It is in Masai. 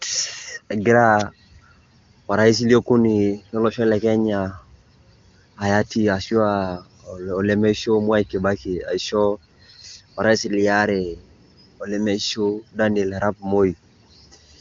egira orais le okuni lo olosho le Kenya hayati ashu aa olemishu Mwai Kibaki aisho orais le aare olemeishu Daniel Arap Moi